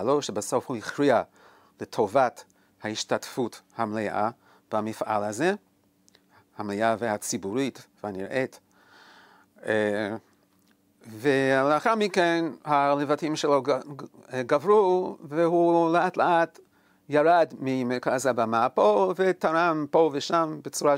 לו, שבסוף הוא הכריע לטובת ההשתתפות המלאה במפעל הזה, המלאה והציבורית והנראית. אה, ולאחר מכן הלבטים שלו גברו, והוא לאט לאט ירד ממרכז הבמה פה, ותרם פה ושם בצורה